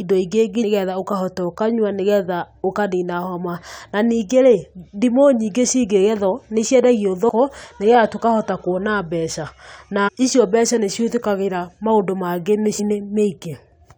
indo ingĩ nginya nĩgetha ũkahota ũkanyua ũkanina homa. Na nĩngĩ rĩ ndimũ nyingi cingĩgethwo nociendagio thoko nĩgetha tũkahota kũona mbeca na icio mbeca nĩcihũthĩkagĩra maũndũ maingĩ miciĩ-inĩ mĩingĩ.